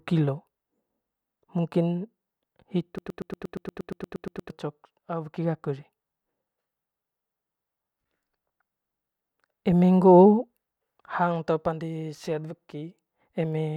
kilo mungkin hitu cocok agu weki gaku si. eme ngoo haeng te pande sehat weki eme